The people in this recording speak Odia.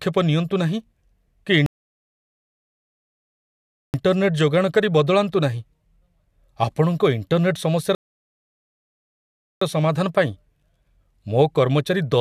ନିଅନ୍ତୁ ନାହିଁ କି ଇଣ୍ଟର୍‌ନେଟ୍ ଯୋଗାଣକାରୀ ବଦଳାନ୍ତୁ ନାହିଁ, ଆପଣଙ୍କ ଇଣ୍ଟର୍‌ନେଟ୍ ସମସ୍ୟାର ସମାଧାନ ପାଇଁ ମୋ କର୍ମଚାରୀ